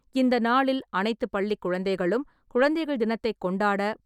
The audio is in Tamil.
இந்த நாளில் அனைத்து பள்ளிக் குழந்தைகளும் குழந்தைகள் தினத்தைக் கொண்டாட